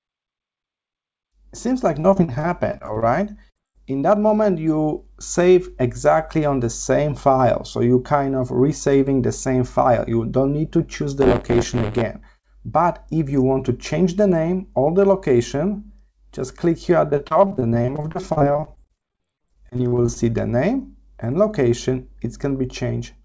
it seems like nothing happened, alright? In that moment you save exactly on the same file, so you kind of resaving the same file. You don't need to choose the location again. But if you want to change the name or the location, just click here at the top the name of the file and you will see the name and location. It can be changed